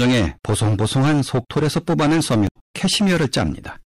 품종의 보송보송한 속털에서 뽑아낸 섬유로 캐시미어를 짭니다.